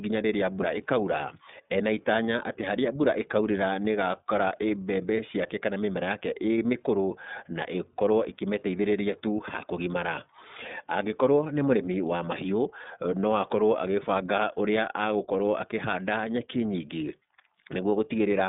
nginya rĩrĩa mbura ĩkaura, ena itanya atĩ harĩa mbura ĩkaurĩra nĩ ĩgakora mbembe ciake kana mĩmera yake ĩ mĩkũrũ na ĩkorwo ĩkĩmĩteithĩrĩria tu ha kũgimara. Angĩkorwo nĩ mũrĩmi wa mahiũ no akorwo agíbanga ũrĩa agũkorwo akĩhanda nyeki nyingĩ nĩguo gũtigĩrĩra